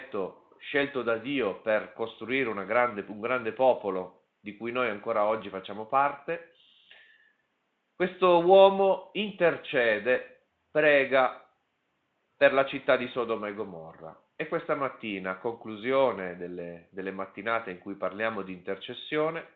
letto scelto da Dio per costruire grande, un grande popolo di cui noi ancora oggi facciamo parte, questo uomo intercede, prega per la città di Sodoma e Gomorra. E questa mattina, a conclusione delle, delle mattinate in cui parliamo di intercessione,